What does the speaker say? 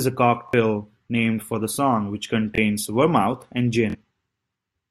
a cocktail named for the song, which contains vermouth and gin.